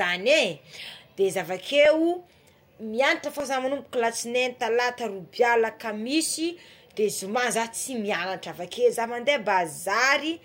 zagny é de za avakeo mianatra fogna za manomboka latsinainy talata robia de lakamisy de zoma za tsy mianatra avakeo za mandé bazary